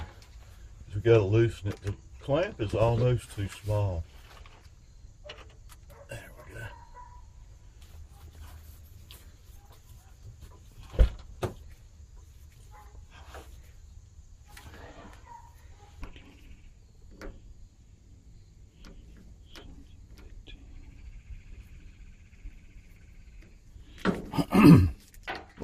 we gotta loosen it. The clamp is almost too small.